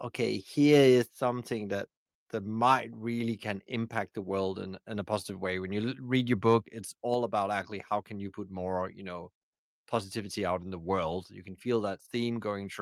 okay, here is something that that might really can impact the world in, in a positive way. When you read your book, it's all about actually how can you put more, you know, positivity out in the world. You can feel that theme going